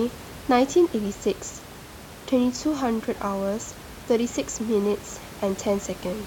nineteen eighty six twenty two hundred hours thirty six minutes and ten Seconds